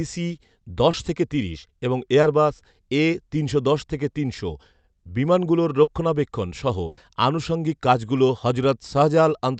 DC দশ থেকে তিরিশ এবং এয়ারবাস এ তিনশো দশ থেকে তিনশো, বিমানগুলোর রক্ষনাবেক্ষণ সহ আনুষঙ্গিক কাজগুলো হজরত শাহজালাল